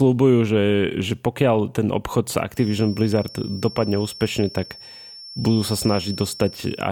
slúbujú, že, že pokiaľ ten obchod sa Activision Blizzard dopadne úspešne, tak budú sa snažiť dostať aj